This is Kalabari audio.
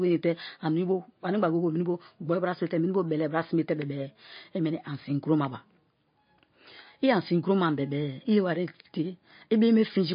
animgba goye goye meni no gborubia simete meni bo bele bra sime te bebe i meni ani sin kromaba i ani sin kroma be-e iyewave tie i̱ bi̱i̱ me finjiba